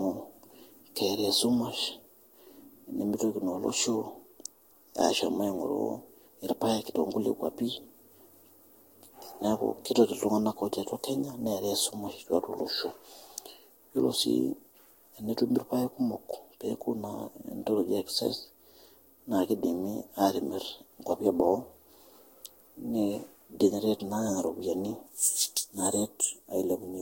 keatai shumash nemeitoki naa olosho ashomo aing'oru lpaek to nkule kwapi neaku keretu ltunganak otii atua Kenya neatai shumash teatua olosho, ore sii tenetumi lpaek kumok peaku naa ntoki naji excess naa keidimi atimir nkopi eboo naankinyiret naaret ailepunye